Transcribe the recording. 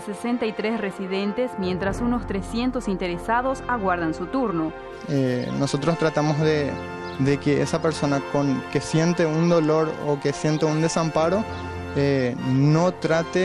63 residentes mientras unos 300 interesados aguardan su turno. Eh, nosotros tratamos de, que esa persona que siente un dolor o que siente un desamparo eh, no trate